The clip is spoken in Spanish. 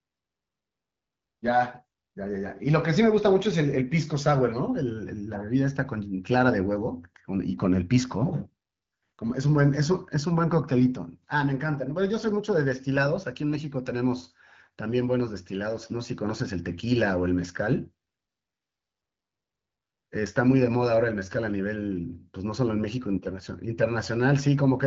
Ya, ya, ya, ya. Y lo que sí me gusta mucho es el, el pisco sour, ¿no? El- el- la bebida esta con clara de huevo con- y con el pisco. Como, es un buen, es un, es un buen coctelito. Ah, me encanta. Bueno, yo soy mucho de destilados. Aquí en México tenemos también buenos destilados, ¿no? sé Si conoces el tequila o el mezcal. Está muy de moda ahora el mezcal a nivel, pues no solo en México, internacional, internacional, sí, como